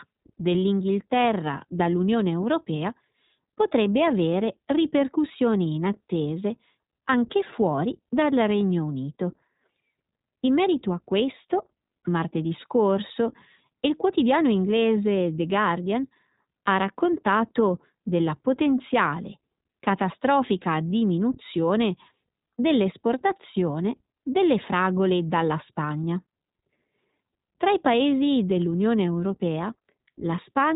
dell'Inghilterra dall'Unione Europea potrebbe avere ripercussioni inattese anche fuori dal Regno Unito. In merito a questo, martedì scorso, il quotidiano inglese The Guardian ha raccontato della potenziale catastrofica diminuzione dell'esportazione delle fragole dalla Spagna. Tra i paesi dell'Unione Europea, la Spagna